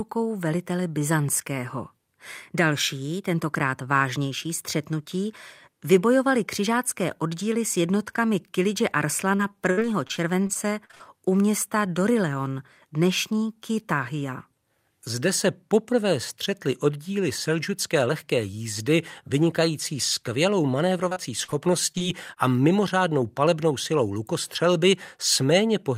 rukou velitele byzantského. Další, tentokrát vážnější střetnutí, vybojovali křižácké oddíly s jednotkami Kilidže Arslana 1. července u města Dorileon, dnešní Kitahia. Zde se poprvé střetly oddíly selžudské lehké jízdy, vynikající skvělou manévrovací schopností a mimořádnou palebnou silou lukostřelby s méně